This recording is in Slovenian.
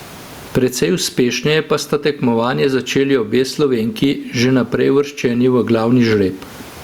Precej uspešneje pa sta tekmovanje začeli obe Slovenki, že vnaprej uvrščeni v glavni žreb.